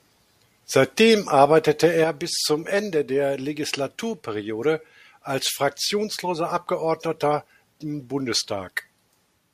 Seitdem arbeitete er bis zum Ende der Legislaturperiode als fraktionsloser Abgeordneter im Bundestag.